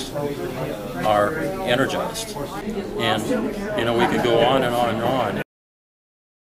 are energized. And you know we could go on and on and on. It